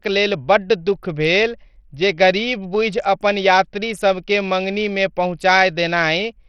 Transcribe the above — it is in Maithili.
लेल बड्ड दुख भेल जे गरीब बूझि अपन यात्री सबकेँ मङ्गनीमे पहुँचा देनाइ